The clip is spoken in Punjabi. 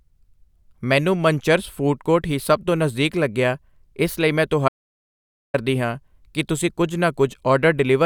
ਮੈਨੂੰ ਮਨਚਰਜ ਫੂਡ ਕੋਟ ਹੀ ਸਭ ਤੋਂ ਨਜ਼ਦੀਕ ਲੱਗਿਆ ਇਸ ਲਈ ਮੈਂ ਤੁਹਾਡੇ ਕਰਦੀ ਹਾਂ ਕਿ ਤੁਸੀਂ ਕੁਝ ਨਾ ਕੁਝ ਔਡਰ ਡਿਲੀਵਰ